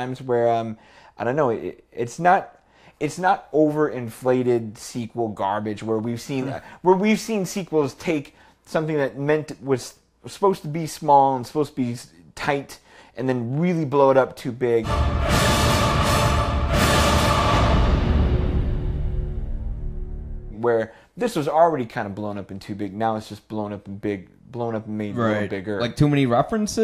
times where um, I don't know it, it's not it's not overinflated sequel garbage where we've seen hmm. uh, where we've seen sequels take something that meant was supposed to be small and supposed to be tight and then really blow it up too big. Where this was already kind of blown up and too big, now it's just blown up and big blown up and made right. bigger. Like too many references.